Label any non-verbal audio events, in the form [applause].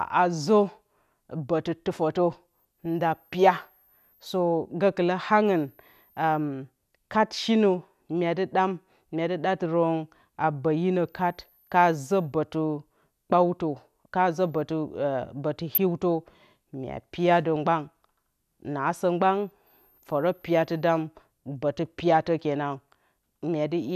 azǝ bǝtɨ tufǝtǝnda piyaso gǝkɨlǝ angɨn [hesitation] kat shinǝ yedɨ ɗam myedɨ ɗatɨrǝn a bǝyinǝ kat ka zǝ bǝtɨ kpautǝ ka ǝ bǝtɨ hiutǝnda piyadǝ mgban nasǝ mgban fǝrǝ piyatɨdan bǝtɨ piyatǝ kenen myedɨ